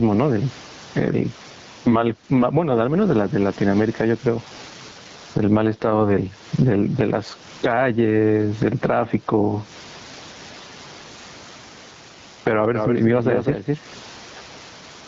¿no? Del el mal, ma- bueno, al menos de las de Latinoamérica, yo creo. Del mal estado del, del, de las calles, del tráfico. Pero a ver si me, me ibas a decir.